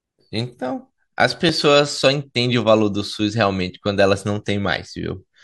Então, as pessoas só entendem o valor do SUS realmente quando elas não têm mais, viu?